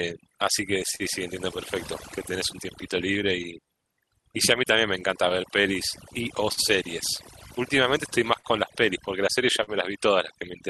Em, así que sí, sí, entiendo perfecto que tenés un tiempito libre y, y sí, a mí también me encanta ver pelis y o series. Últimamente estoy más con las pelis, porque las series ya me las vi todas las que me